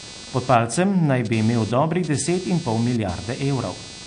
Pod palcem naj bi imel dobrih deset in pol milijarde evrov.